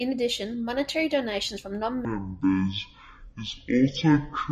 In addition, monetary donations from non-members is also